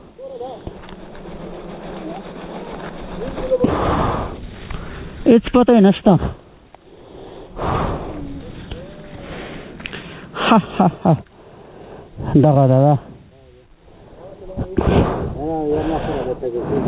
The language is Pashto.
هېڅ پته یې نه شته دغه ده ده Ha yorma sonra da tabii.